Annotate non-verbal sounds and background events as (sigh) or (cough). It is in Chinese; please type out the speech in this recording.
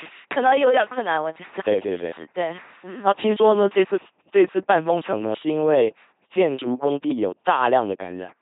(laughs) 可能有点困难。我觉得，对对对 (laughs) 对。那听说呢，这次这次半封城呢，是因为建筑工地有大量的感染，